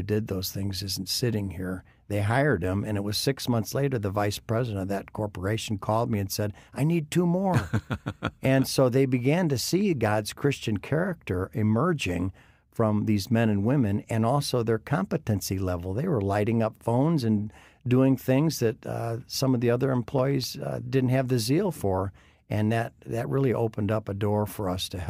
did those things isn't sitting here. They hired him, and it was six months later the vice president of that corporation called me and said, I need two more. and so they began to see God's Christian character emerging from these men and women and also their competency level. They were lighting up phones and doing things that uh, some of the other employees uh, didn't have the zeal for. And that, that really opened up a door for us to